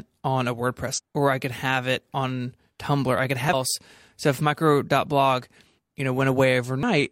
on a WordPress or I could have it on Tumblr, I could have else. So if micro.blog, you know, went away overnight,